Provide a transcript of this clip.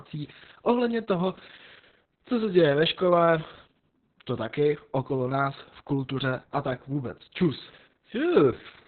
ohledně toho, co se děje ve škole, to taky, okolo nás, v kultuře a tak vůbec. Čus. Čus.